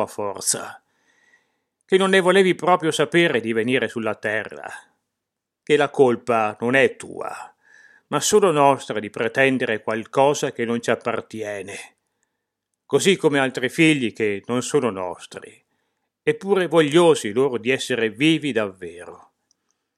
a forza, che non ne volevi proprio sapere di venire sulla terra, che la colpa non è tua, ma solo nostra di pretendere qualcosa che non ci appartiene, così come altri figli che non sono nostri, eppure vogliosi loro di essere vivi davvero